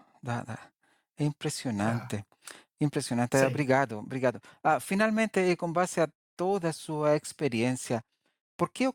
dá, dá. É impressionante. Ah. Impressionante. Sim. Obrigado, obrigado. Ah, finalmente, com base a toda a sua experiência, por que o